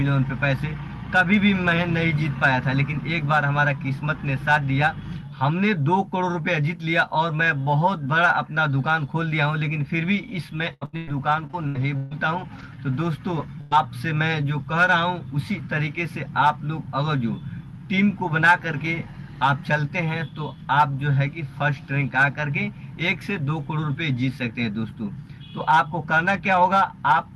eleven पे पैसे कभी भी मैं नहीं जीत पाया था लेकिन एक बार हमारा किस्मत ने साथ दिया हमने दो करोड़ रुपया जीत लिया और मैं बहुत बड़ा अपना दुकान खोल दिया हूँ लेकिन फिर भी इस मैं अपने दुकान को नहीं भूलता हूँ तो दोस्तों आपसे मैं जो कह रहा हूँ उसी तरीके से आप लोग अगर जो टीम को बना करके आप चलते हैं तो आप जो है कि फर्स्ट रैंक आ करके एक से दो करोड़ रुपये जीत सकते हैं दोस्तों तो आपको करना क्या होगा आपको